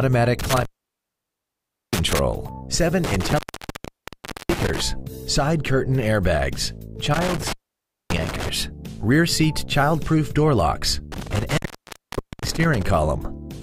automatic control. 7 Side curtain airbags. Child anchors. Rear seat childproof door locks. column.